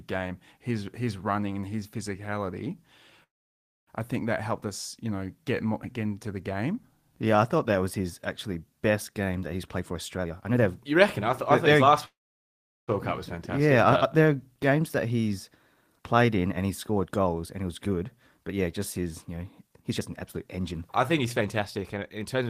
game. His his running and his physicality, I think that helped us, you know, get more, get into the game. Yeah, I thought that was his actually best game that he's played for Australia. I know they're. You reckon? I, th- I thought his last World Cup was fantastic. Yeah, but... I, there are games that he's played in and he scored goals and it was good. But yeah, just his, you know, he's just an absolute engine. I think he's fantastic. And in terms